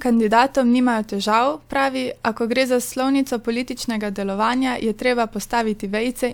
kandidatom nimajo težav, pravi, a ko gre za slovnico političnega delovanja, je treba postaviti vejice